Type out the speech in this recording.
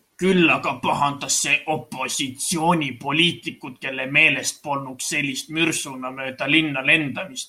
Küll aga pahandas see opositsioonipoliitikut, kelle meelest polnuks sellist mürsuna mööda linna lendamist